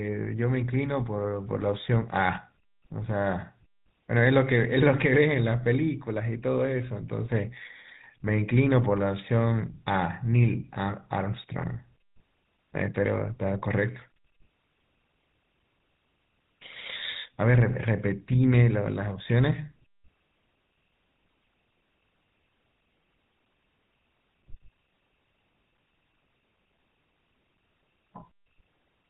yo me inclino por, por la opción A. O sea, bueno, es lo que, es lo que ven en las películas y todo eso. Entonces, me inclino por la opción A, Neil Ar- Armstrong. Eh, espero estar correcto. A ver, re- repetime lo- las opciones.